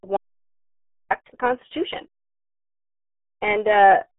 once protect the Constitution. And uh,